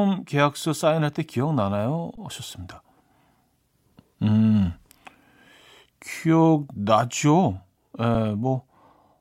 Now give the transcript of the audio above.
계약서 사인할 때 기억나나요? 하셨습니다. 음, 기억나죠? 예, 뭐,